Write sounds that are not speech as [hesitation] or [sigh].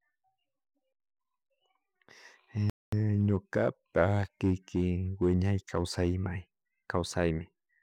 [hesitation] ñukapa kikin wiñay kawsaymay kawsaymi